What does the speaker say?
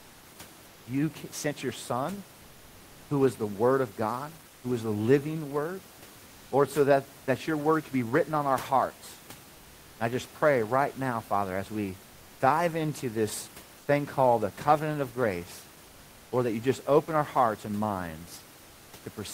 you sent your Son, who is the Word of God, who is the living Word. Lord, so that, that your word could be written on our hearts, I just pray right now, Father, as we dive into this thing called the covenant of grace, Lord, that you just open our hearts and minds to